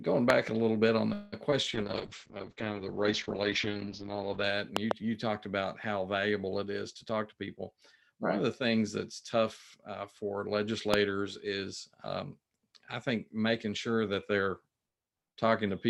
going back a little bit on the question of of kind of the race relations and all of that, and you you talked about how valuable it is to talk to people. Right. One of the things that's tough uh, for legislators is, um, I think, making sure that they're talking to